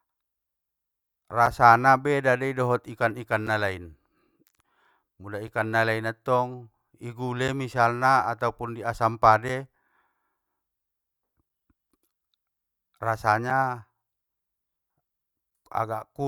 rasana, beda dei dot ikan ikan nalain, muda ikan nalain attong i gule misalna atopun i asam padeh, rasanya agak